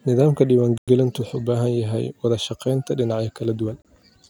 Nidaamka diiwaan-gelintu wuxuu u baahan yahay wada-shaqeynta dhinacyada kala duwan.